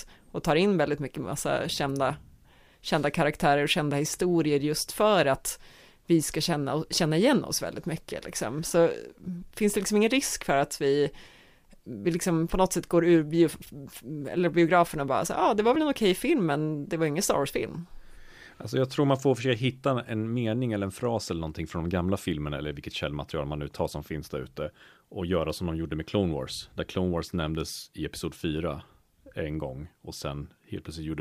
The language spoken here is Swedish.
och tar in väldigt mycket massa kända, kända karaktärer och kända historier just för att vi ska känna, känna igen oss väldigt mycket. Liksom. Så finns det liksom ingen risk för att vi, vi liksom på något sätt går ur bio, eller biograferna och bara så ja ah, det var väl en okej okay film men det var ingen Star Wars-film. Alltså jag tror man får försöka hitta en mening eller en fras eller någonting från de gamla filmerna eller vilket källmaterial man nu tar som finns där ute och göra som de gjorde med Clone Wars, där Clone Wars nämndes i Episod 4 en gång och sen helt plötsligt gjorde